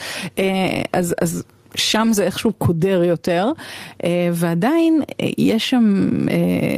אה, אז, אז שם זה איכשהו קודר יותר. Uh, ועדיין יש שם uh,